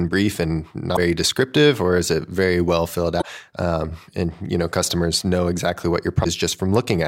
and brief and not very descriptive, or is it very well filled Um, and you know, customers know exactly what your is just from looking